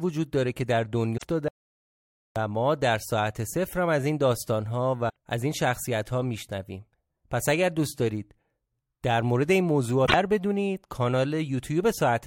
وجود داره که در دنیای افتادن و ما در ساعت صفر هم از این داستان ها از این شخصیت ها میشنویم پس اگر دوست دارید در مورد این موضوعات بدونید کانال یوتیوب ساعت